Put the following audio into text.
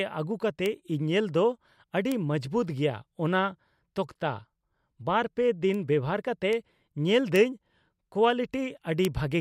ᱟᱜᱩ ᱠᱟᱛᱮ ᱤᱧ ᱧᱮᱞ ᱫᱟ ᱟᱹᱰᱤ ᱢᱚᱸᱡᱵᱩᱛ ᱜᱮᱭᱟ ᱚᱱᱟ ᱛᱚᱠᱛᱟ ᱾ ᱵᱟᱨᱼᱯᱮ ᱫᱤᱱ ᱵᱮᱣᱦᱟᱨ ᱠᱟᱛᱮ ᱧᱮᱞ ᱫᱟᱹᱧ ᱠᱳᱣᱟᱞᱤᱴᱤ ᱟᱹᱰᱤ ᱵᱷᱟᱜᱮ